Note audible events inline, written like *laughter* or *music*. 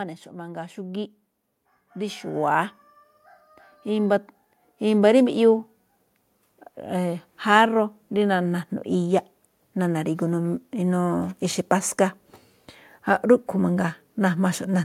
ne̱ mangaa xúgíí *noise* rí xu̱wa̱á, i̱mba̱ *hesitation* rí mbiꞌyuu, *hesitation* járro̱ rí ná najno̱ꞌ iya, na̱ri̱gu ná inuu ixe̱ paska, rúꞌkhue̱n mangaa, najmaxo̱ꞌ